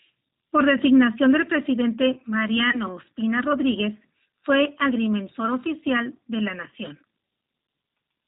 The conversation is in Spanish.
Por designación del presidente Mariano Ospina Rodríguez fue agrimensor oficial de la nación.